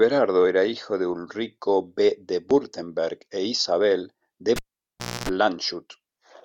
Everardo era hijo de Ulrico V de Wurtemberg e Isabel de Baviera-Landshut.